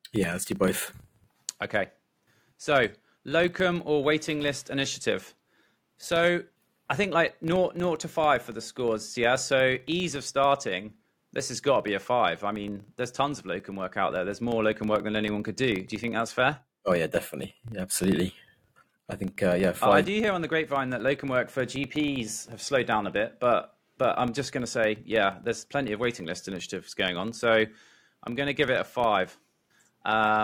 Yeah, let's do both. Okay. So, locum or waiting list initiative. So, I think like 0, naught to 5 for the scores, yeah. So, ease of starting, this has got to be a 5. I mean, there's tons of locum work out there. There's more locum work than anyone could do. Do you think that's fair? Oh, yeah, definitely. Yeah, absolutely. I think, uh, yeah, five. Oh, I do hear on the grapevine that locum work for GPs have slowed down a bit, but but I'm just going to say, yeah, there's plenty of waiting list initiatives going on. So I'm going to give it a five. Um,